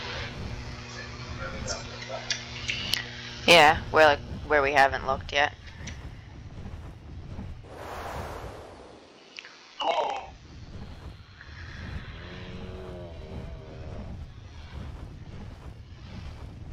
Yeah, where like where we haven't looked yet.